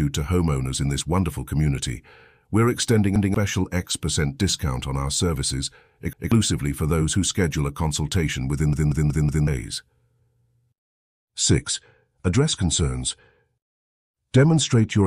to homeowners in this wonderful community, we're extending a special X percent discount on our services exclusively for those who schedule a consultation within the next X days. 6. Address concerns. Demonstrate your